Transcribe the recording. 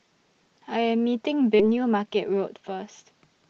I Am meeting Bill New Market Road First